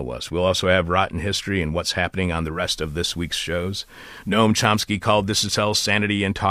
us. We'll also have Rotten History and what's happening on the rest of this week's shows. Noam Chomsky called This Is Hell sanity and talk